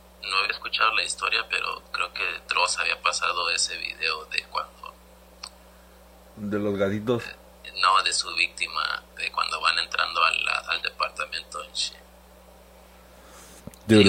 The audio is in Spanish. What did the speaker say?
había escuchado la historia, pero creo que Dross había pasado ese video de cuando. De los gatitos. no, de su víctima, de cuando van entrando al, departamento en shit.